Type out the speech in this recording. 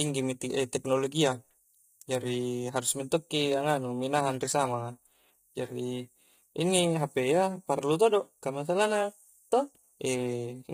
tinggi mi teknologi a jari harus mentongki angnganu minahang ri zamanga jari inni hp a parallu todo ka masalah na to